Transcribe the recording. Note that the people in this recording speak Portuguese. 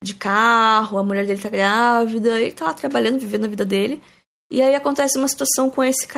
de carro, a mulher dele tá grávida, ele tá lá trabalhando, vivendo a vida dele. E aí acontece uma situação com esse cara